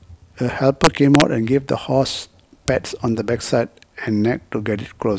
a helper came out and gave the horse pats on backside and neck to get it